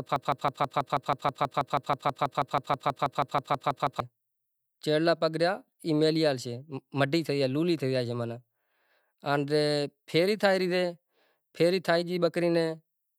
پسے آیا تو ایئے خوشی میں دیوالی منائی جائے، شری کرشن بھگوان رے